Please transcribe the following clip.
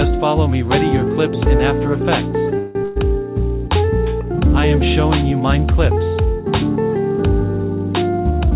just follow me, ready your clips in After Effects. I am showing you mine clips.